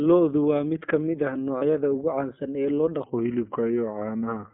Lo'du waa mid ka mid ah noocyada ugu caansan ee loo dhaqo hilibka iyo caanaha.